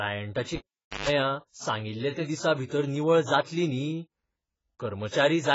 क्लायंटांचीं कार्यालयां सांगिल्ल्या त्या दिसांभीतर निवळ जातलीं न्ही? कर्मचारी जाय